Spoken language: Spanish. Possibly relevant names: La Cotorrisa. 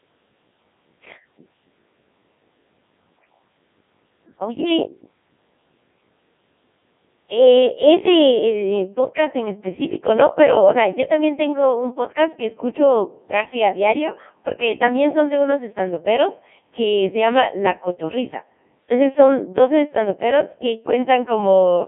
Oye, eh, ese eh, podcast en específico, ¿no? Pero, o sea, yo también tengo un podcast que escucho casi a diario, porque también son de unos estandoperos que se llama La Cotorrisa. Entonces son 12 estandoperos que cuentan como